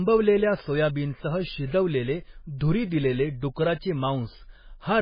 आंबवलेल्या सोयाबीनसह शिजवलेले धुरी दिलेले डुकराचे मांस हा